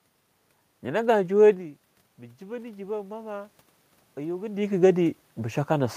nyina ga'a juwade ba jiba ne jiba mama ayu gan dinki gadeh bah shwaka na Selma.